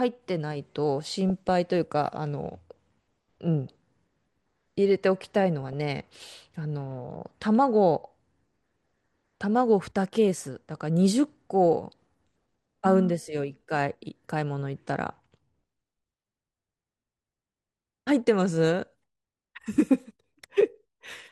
ってないと心配というか、あの、うん。入れておきたいのはね、あの、卵、卵2ケース。だから20個う買うんですよ。1回、い買い物行ったら。入ってます